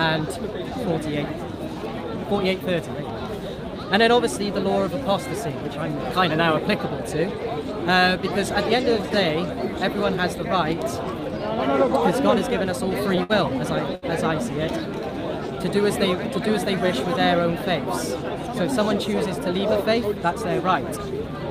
and 48 4830 and then obviously the law of apostasy which i'm kind of now applicable to uh, because at the end of the day everyone has the right because god has given us all free will as i as i see it to do as they to do as they wish with their own faiths so if someone chooses to leave a faith that's their right